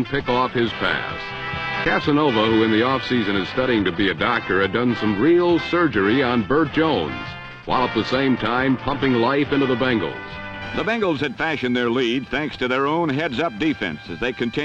pick off his pass. Casanova, who in the offseason is studying to be a doctor, had done some real surgery on Bert Jones while at the same time pumping life into the Bengals. The Bengals had fashioned their lead thanks to their own heads-up defense as they continued